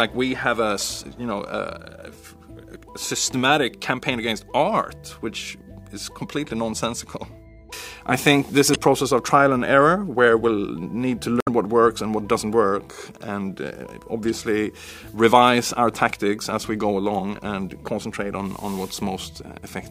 like we have a, you know, a systematic campaign against art, which is completely nonsensical. I think this process of trial and error where we'll need to learn what works and what doesn't work and uh, obviously revise our tactics as we go along and concentrate on, on what's most uh, effective.